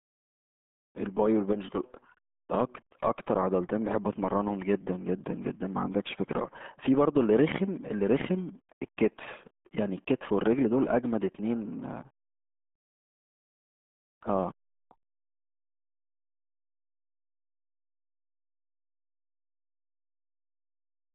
الباي والبنج دول أكت اكتر عضلتين بحب اتمرنهم جدا جدا جدا ما عندكش فكرة في برضو اللي رخم اللي رخم الكتف يعني الكتف والرجل دول اجمد اتنين اه اه,